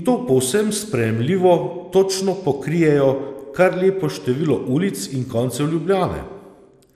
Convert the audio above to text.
to povsem sprejemljivo, točno, pokrijejo kar lepo število ulic in koncev Ljubljane.